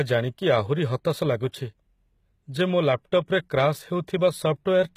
ଜାଣିକି ଆହୁରି ହତାଶ ଲାଗୁଛି ଯେ ମୋ ଲାପ୍‌ଟପ୍‌‌ରେ କ୍ରାସ୍ ହେଉଥିବା ସଫ୍ଟୱେୟାର୍‌ଟି